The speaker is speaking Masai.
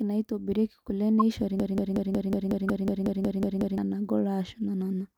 naaitobirieki kule neishori nagol aashu nanana